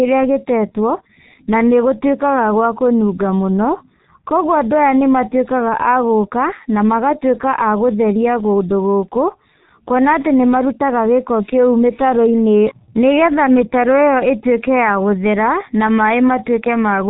kĩrĩa gĩtetwo, na gũtuĩkaga gwa kũnunga mũno, koguo andũ aya nĩmatuĩkaga agũka, namagatuĩka a gũtheria kũndũ gũkũ, kwona atĩ nĩmarutaga gĩko kĩu mĩtaroinĩ, nĩgetha mĩtaro ĩyo ĩtuĩke ya gũthera, na maĩ matuĩke ma